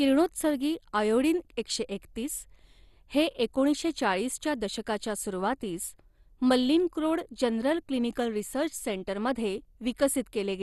किरणोत्सर्गी iodine एकशे एकतीस हे एकोणीसशे चाळीसच्या दशकाच्या सुरुवातीस मल्लिन्क्रोड जनरल क्लिनिकल रिसर्च सेंटरमध्ये विकसित केले